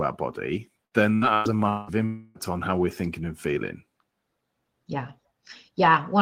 our body, then that has a massive impact on how we're thinking and feeling. Yeah. Yeah,